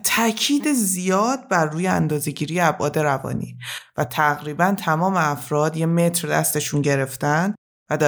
تاکید زیاد بر روی اندازگیری ابعاد روانی و تقریبا تمام افراد یه متر دستشون گرفتن و